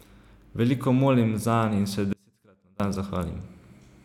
Veliko molim zanj in se dan zahvalim.